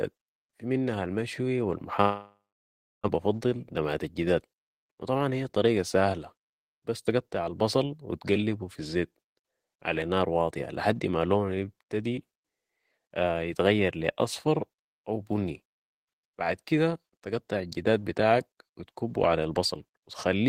في منها المشوي و المحمر بفضل دمعة الجداد و طبعاً هي طريقة ساهلة بس تقطِّع البصل و تقلّبه في الزيت على النار واطية لحدي ما لونه يبتدي يتغير لاصفر او بني بعد كدة تقطع الجداد بتاعك و تكبه على البصل و تخليه